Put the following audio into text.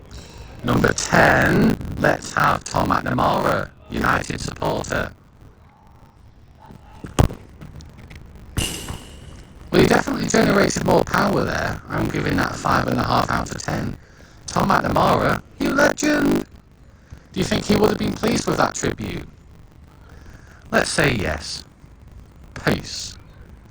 Number 10, let's have Tom McNamara, United supporter. Well, he definitely generated more power there. I'm giving that a five and a half out of 10. Tom McNamara, you legend. Do you think he would have been pleased with that tribute? Let's say yes. Peace.